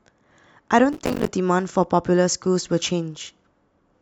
I don't think the demand for popular schools will change